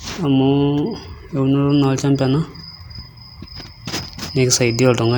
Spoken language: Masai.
amu eunoto naa olchamba ena naa kisaidia oltung'ani